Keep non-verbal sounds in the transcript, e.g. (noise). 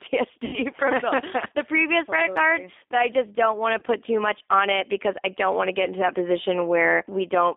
PTSD from the, (laughs) the previous totally. credit card that I just don't want to put too much on it because I don't want to get into that position where we don't